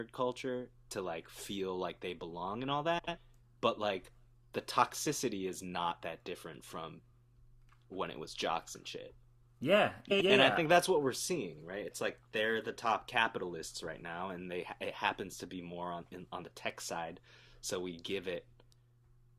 culture to like feel like they belong and all that but like the toxicity is not that different from when it was jocks and shit yeah yeah and i think that's what we're seeing right it's like they're the top capitalists right now and they it happens to be more on in, on the tech side so we give it